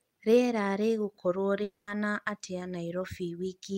rīera rīgūkorwo rīhana atīa Nairobi wiki